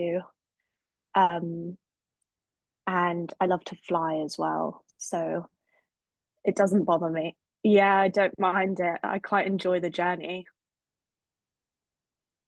to. Um, and I love to fly as well, so it doesn't bother me. Yeah, I don't mind it. I quite enjoy the journey.